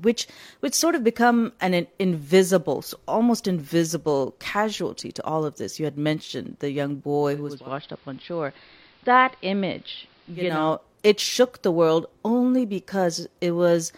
which which sort of become an, an invisible, so almost invisible casualty to all of this. You had mentioned the young boy who was washed up on shore. That image, you know, it shook the world only because it was